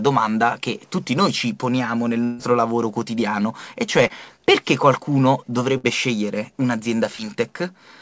domanda che tutti noi ci poniamo nel nostro lavoro quotidiano, e cioè perché qualcuno dovrebbe scegliere un'azienda fintech?